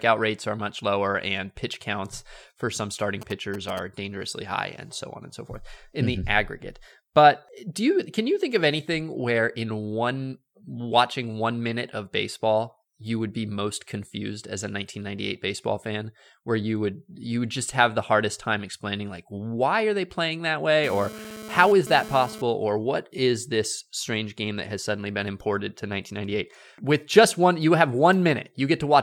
rates are much lower, and pitch counts for some starting pitchers are dangerously high, and so on and so forth in mm-hmm. the aggregate. But do you can you think of anything where in one watching one minute of baseball you would be most confused as a 1998 baseball fan where you would you would just have the hardest time explaining like why are they playing that way or how is that possible or what is this strange game that has suddenly been imported to 1998 with just one you have 1 minute you get to watch